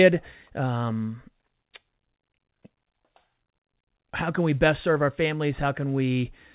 Um, how can we best serve our families? How can we